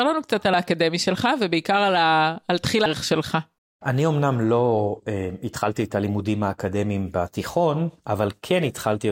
לנו קצת על האקדמי שלך ובעיקר על, ה... על תחילת הדרך שלך. אני אמנם לא אה, התחלתי את הלימודים האקדמיים בתיכון, אבל כן התחלתי